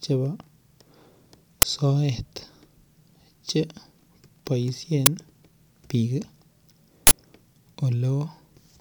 chebo soet cheboisien bik oleo